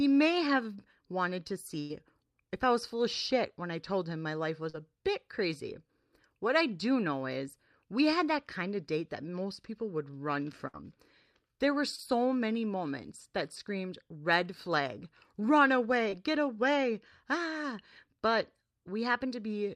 may have wanted to see if I was full of shit when I told him my life was a bit crazy. What I do know is we had that kind of date that most people would run from. There were so many moments that screamed red flag, run away, get away, ah! But we happened to be